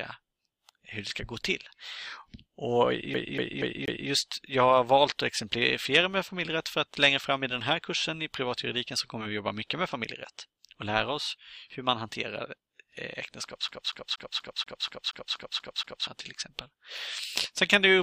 hur det ska gå till. Och just, jag har valt att exemplifiera med familjerätt för att längre fram i den här kursen i privatjuridiken så kommer vi jobba mycket med familjerätt och lära oss hur man hanterar eh, äktenskapsskillnad till exempel. Sen kan det ju